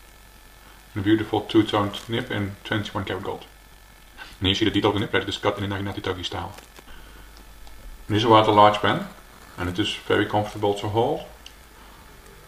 beautiful two-toned nib in 21 karat gold. And here you see the detail of the nib that it is cut in a Naginati Togi style. about a rather large pen and it is very comfortable to hold.